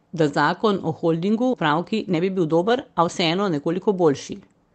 da zakon o holdingu popravki ne bi bil dober, a vseeno nekoliko boljši.